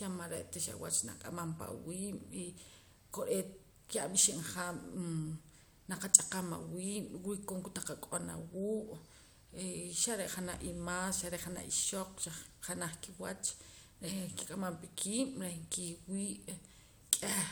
xa mare'ta xa wach nak'amam pa awiib' y kore'eet ka'ab' oxib' haab' naqach'aqam awiib' wii' kotaq ak'on awuu' eeh xare' janaj imaas xare' janaj ixoq xa janaj kiwach reh nkik'amam pa kiib' reh ki'wii' k'eh